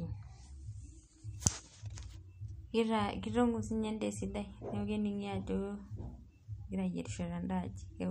,keitongu siininye endaa esidai neeku keningi ajo engirae ayierishio tenda aji ,keeku